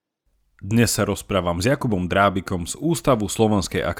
Dnes sa rozprávam s Jakubom Drábikom z Ústavu Slovenskej